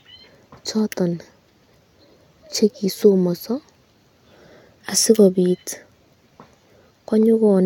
choton chekisomaso asikobit konyokonet